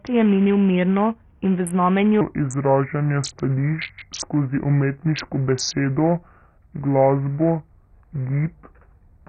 je minil mirno in v znamenju izražanja stališč skozi umetniško besedo, glasbo, gib,